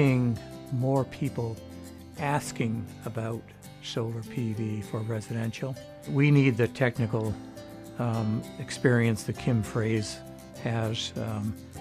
seeing more people asking about solar PV for residential. We need the technical um, experience that Kim Fraze has, um,